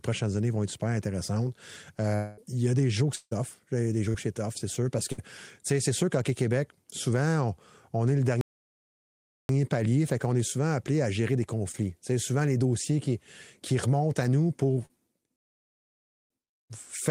prochaines années vont être super intéressantes. Euh, il y a des jours que tough. Il y a des jours que c'est tough, c'est sûr. Parce que, c'est sûr qu'au Québec, souvent, on, est le dernier palier. Fait qu'on est souvent appelé à gérer des conflits. C'est souvent les dossiers qui, qui remontent à nous pour fermer